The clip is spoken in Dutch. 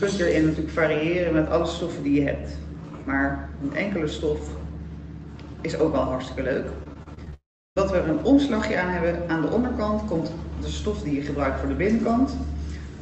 kunt erin natuurlijk variëren met alle stoffen die je hebt. Maar een enkele stof is ook wel hartstikke leuk omdat we er een omslagje aan hebben aan de onderkant, komt de stof die je gebruikt voor de binnenkant